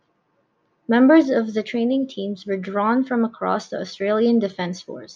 Members of the training teams were drawn from across the Australian Defence Force.